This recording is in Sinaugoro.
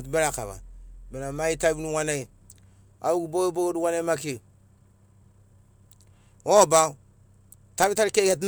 tu berakava. Benamo mai taim nuḡanai auḡegu boḡeboḡe nuḡanai maki oba! Tavita lekeriai tu